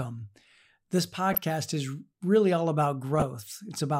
This podcast is really all about growth. It's about